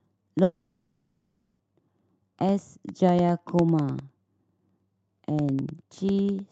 S Jayakumar and Chee